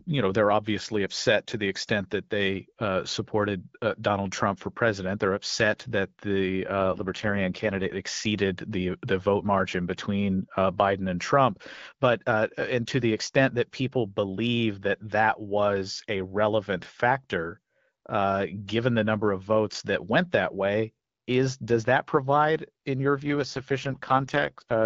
you know, they're obviously upset to the extent that they uh, supported uh, Donald Trump for president. They're upset that the uh, Libertarian candidate exceeded the the vote margin between uh, Biden and Trump. But uh, and to the extent that people believe that that was a relevant factor, given the number of votes that went that way, is does that provide, in your view, a sufficient context, uh,